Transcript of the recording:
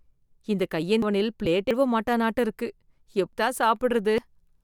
இந்த கையேந்தி பவனில் பிளேட்டே கழுவ மாட்டானாட்ட இருக்கு! எப்படி தான் சாப்பிடுறது?